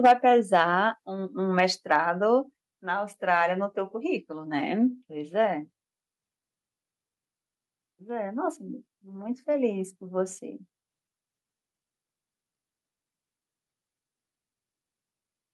vai pesar um, um mestrado na Austrália no teu currículo, né? Pois é, pois é. Nossa, muito feliz por você.